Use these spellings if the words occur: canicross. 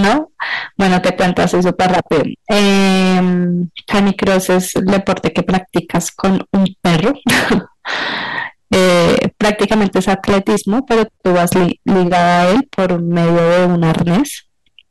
¿No? Bueno, te cuento así súper rápido. Em, canicross es el deporte que practicas con un perro. Eh, prácticamente es atletismo, pero tú vas li- ligada a él por medio de un arnés.